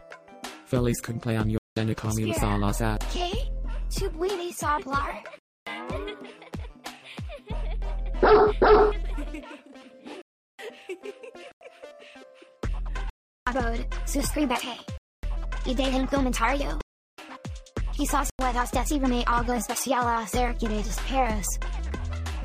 Feliz cumpleaños Danna Camila Salazar. ¿Qué? Tu bleedy soplar. favor, suscríbete. E dejen comentario. Quizás puedas decirme algo especial acerca de